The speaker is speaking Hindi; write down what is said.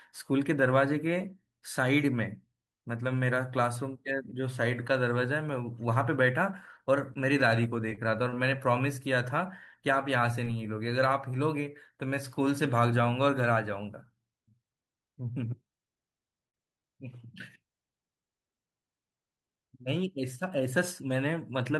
स्कूल के दरवाजे के साइड में मतलब मेरा क्लासरूम के जो साइड का दरवाजा है मैं वहां पे बैठा और मेरी दादी को देख रहा था और मैंने प्रॉमिस किया था कि आप यहाँ से नहीं हिलोगे अगर आप हिलोगे तो मैं स्कूल से भाग जाऊंगा और घर आ जाऊंगा नहीं ऐसा ऐसा स- मैंने मतलब